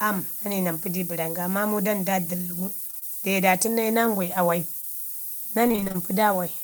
aam na nai na mpi di bəran ga maamau dan da dərrəɗgu, de da tənu nangwai amai na nai rampi daawai